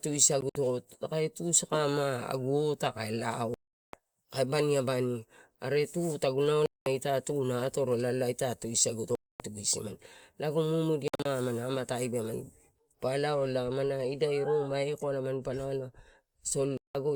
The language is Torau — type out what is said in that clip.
tusaguto, taka tuu, saka ma agu otai kae lao kae baniabani are tu ita tagu naukainana atorola alo lai ita tagu tusaguto atuguisimani. Lago mumudia ma amana amatai ma loala, amana ida ruma ekoala manpa lo aloa lago